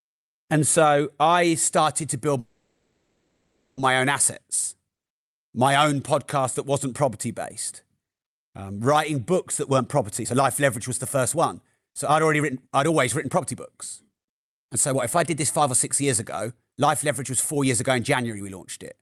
And so I started to build my own assets, my own podcast that wasn't property based, um, writing books that weren't property. So Life Leverage was the first one. So I'd already written, I'd always written property books. And so what, if I did this five or six years ago, Life Leverage was four years ago in January we launched it.